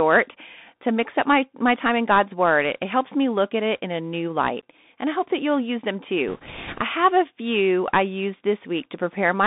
short to mix up my, my time in God's Word. It, it, helps me look at it in a new light. And I hope that you'll use them too. I have a few I used this week to prepare my